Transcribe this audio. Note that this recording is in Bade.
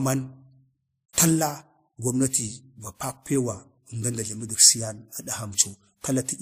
baman talla gomnati va pakpe wa əmdan da jləmə dək siyan adhamco tala tədya